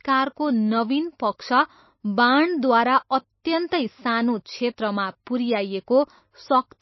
आविष्कारको नवीन पक्ष बाणद्वारा अत्यन्तै सानो क्षेत्रमा पुऱ्याइएको शक्तिको